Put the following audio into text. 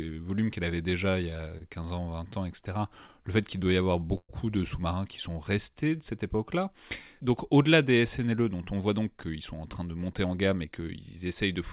les volumes qu'elle avait déjà il y a 15 ans, 20 ans, etc., le fait qu'il doit y avoir beaucoup de sous-marins qui sont restés de cette époque-là. Donc, au-delà des SNLE, dont on voit donc qu'ils sont en train de monter en gamme et qu'ils essayent de